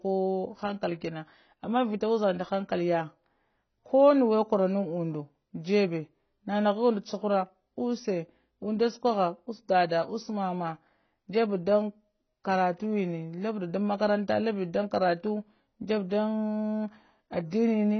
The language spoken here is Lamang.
koh hankal kenan ama vita uzange nda hank aliya koh nuwe kuarana undu jebbe nanaha unɗu chuhura ussha unɗe sukuha uss ɗada uss mama jeɓɓe de dan karatuwini labb de dan makaranta labb de dan karatu jeɓɓ dan adiniyini.